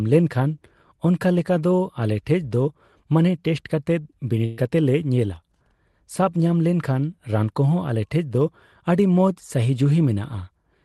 ᱞᱚᱱᱠᱷᱟᱡ ᱚᱱᱠᱟᱞᱮᱠᱟ ᱫᱚ ᱟᱞᱮ ᱴᱷᱮᱡ ᱫᱚ ᱢᱟᱱᱮ ᱴᱮᱥᱴ ᱠᱟᱛᱮ ᱵᱤᱱᱤᱰ ᱠᱟᱛᱮ ᱞᱮ ᱧᱮᱞᱟ ᱾ ᱥᱟᱵ ᱧᱟᱢ ᱞᱮᱱᱠᱷᱟᱱ ᱨᱟᱱ ᱠᱚᱦᱚᱸ ᱟᱞᱮ ᱴᱷᱮᱡ ᱫᱚ ᱟᱹᱰᱤ ᱢᱚᱸᱡ ᱥᱟᱦᱤᱡᱩᱦᱤ ᱢᱮᱱᱟᱜᱼᱟ